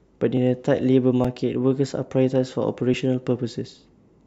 but in A tight labour market workers are prioritised for operational purposes